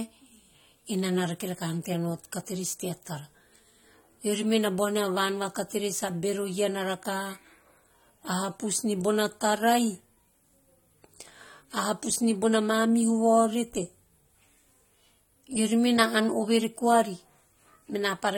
enana rake rakahanom tea nao carterets tea tara, eovi me na boha ven a van va carterets a bero iana rakaha, a hapus ni bona tarai, a hapus ni bona mamihu vaorete eori me na an oveve koari mena pa